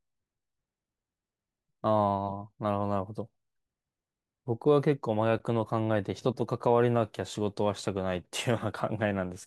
あ、なるほど、なるほど。僕は結構真逆の考えで、人と関わりなきゃ仕事はしたくないっていうような考えなんです